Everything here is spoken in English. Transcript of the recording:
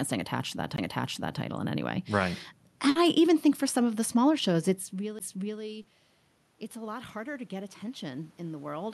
on staying attached to that title in any way. Right. And I even think for some of the smaller shows, it's really it's a lot harder to get attention in the world. I think, you know, we all